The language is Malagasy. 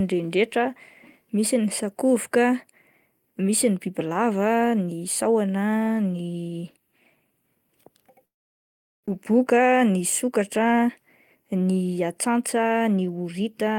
tsindrendretra, misy ny sakovoka, misy ny bibilava, ny sahona, ny tsiboboka, ny sokatra, ny atsantsa, ny horita,